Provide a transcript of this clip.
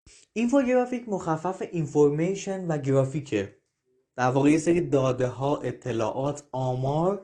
اینفوگرافیک مخفف اینفورمیشن و گرافیکه در واقع یه سری داده ها اطلاعات آمار